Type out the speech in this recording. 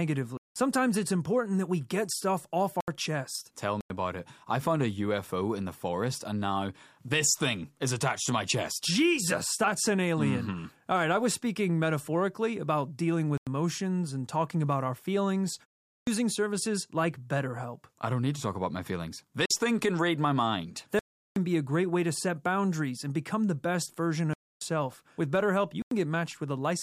negatively. Sometimes it's important that we get stuff off our chest. Tell about it. I found a UFO in the forest, and now this thing is attached to my chest. Jesus, that's an alien. Mm-hmm. All right, I was speaking metaphorically about dealing with emotions and talking about our feelings by using services like BetterHelp. I don't need to talk about my feelings. This thing can read my mind. can be a great way to set boundaries and become the best version yourself. With BetterHelp, you can get matched with a licensed